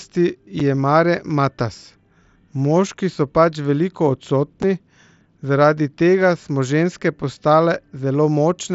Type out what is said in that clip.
je Mare Matas: "Moški so pač veliko odsotni, zaradi tega smo ženske postale zelo močne